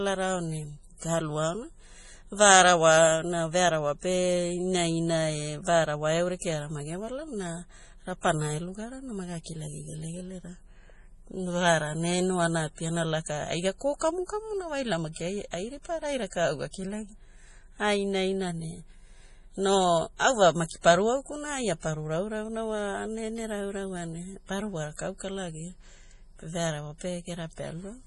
gavawalarao ne gaaluaona. Vaara wa na vearawa pe inaina e vaara waeau rekeara mage walana na rapana ae lugarana, maga kilagi gelegelerana. Vaara ne no ana api ana laka, ai gakoo kamukamuna waila maki ai ai ripara ai rakau gakilagina. Ainaina ne no au wa maki paru auku na ai paru raurauna wa ene rauraua ne paru wa rakau kalagina? Vearawa pe gera pe aluao